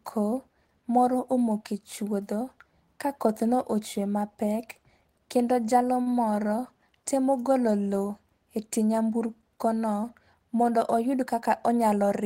moro omoke chuodho , ka koth ne ochwee mapek kendo jalo moro temo golo loo e tie nyamburkono mondo oyud kaka onyalo